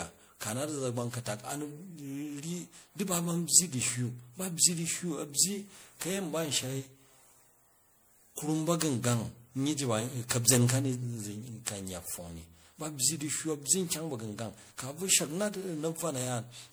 ka nat a̱za̱gbang ka̱tak, a nu ryyi, di ba ma̱n byyi du̱hyyu, ha byyi du̱hyyu a̱ byyi, ka̱yemi ba̱n shai krum ba̱gmgang nyyi ji ba, ka̱bnyen kanizun, kan yya pfong ni, ba yyi du̱hyyu byyi krum ba̱gungang, ka a bu hywok u nat u na̱nbvwa na̱yaan,